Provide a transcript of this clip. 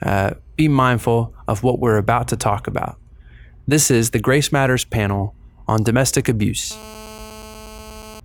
uh, be mindful of what we're about to talk about. This is the Grace Matters panel on domestic abuse.